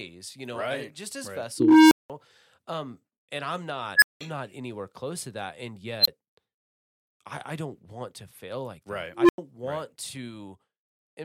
ways, you know, right. just as right. vessels, know. Um, and I'm not, I'm not anywhere close to that, and yet, I, I don't want to fail like that. Right. don't want to and